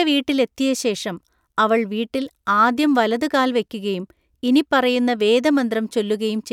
വീട്ടിലെത്തിയ ശേഷം, അവൾ വീട്ടിൽ ആദ്യം വലതു കാൽ വയ്ക്കുകയും ഇനിപ്പറയുന്ന വേദമന്ത്രം ചൊല്ലുകയും